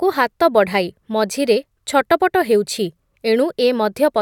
ହାତ ବଢ଼ାଇ ମଝିରେ ଛଟପଟ ହେଉଛି, ଏଣୁ ଏ ମଧ୍ୟପଥର